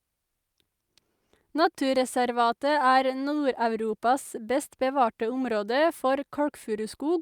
Naturreservatet er Nord-Europas best bevarte område for kalkfuruskog